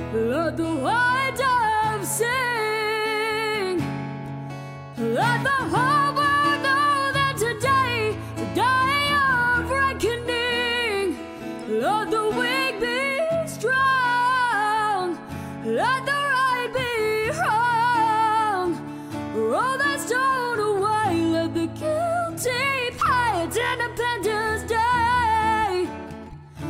let the white dove sing, let the whole world know that today, the day of reckoning, let the weak be strong, let the right be wrong, roll the stone deep high at Independence Day.